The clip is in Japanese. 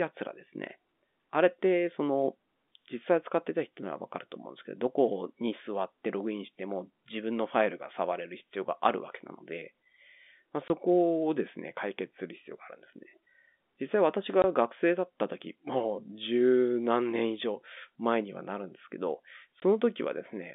やつらですね。あれって、その、実際使ってた人にはわかると思うんですけど、どこに座ってログインしても自分のファイルが触れる必要があるわけなので、まあ、そこをですね、解決する必要があるんですね。実際私が学生だった時、もう十何年以上前にはなるんですけど、その時はですね、